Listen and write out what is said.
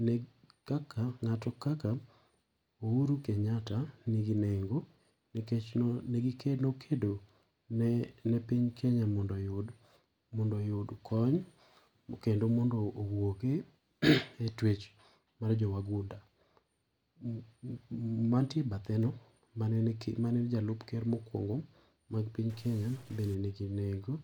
kaka ng'ato kaka Uhuru Kenyatta ni gi nengo nikech nokedo ne piny kenya mondo oyud kony kendo mondo owuog e twech mar jowagunda, mantie e bathe no, mane en jalup ker mokuongo mar piny kenya bende ni gi nengo